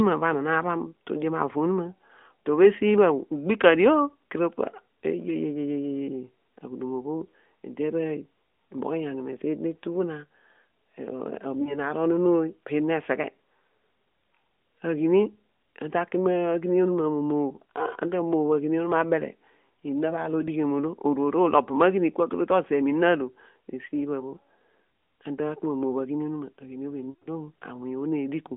onuma obha ana na bham to diom avo onuma but obho esibha ugbi kadio aghini eedi arooy aami unoghonyan dio mezo eed ne tugh na emiin aar onon ooy peedi neseghe aghin ana ta ke ma aghin oblel eena bho ezo lo orool olo cena bho aar olo odighion olo ana ta ze nini miina bho esibho ana taki moobh aghini onuma ana olo sibha